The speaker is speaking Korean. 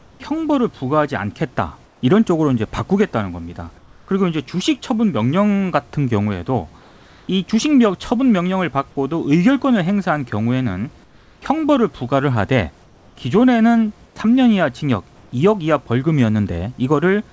형벌을 부과하지 않겠다. 이런 쪽으로 이제 바꾸겠다는 겁니다. 그리고 이제 주식 처분 명령 같은 경우에도 이 주식 처분 명령을 받고도 의결권을 행사한 경우에는 형벌을 부과를 하되 기존에는 3년 이하 징역, 2억 이하 벌금이었는데 이거를